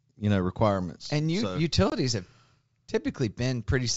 you know requirements and you, so. utilities have typically been pretty